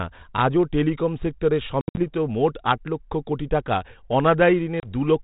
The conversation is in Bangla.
না, আজও টেলিকম সেক্টরের সম্মিলিত মোট আট লক্ষ কোটি টাকা অনাদায়ী ঋণের দু লক্ষ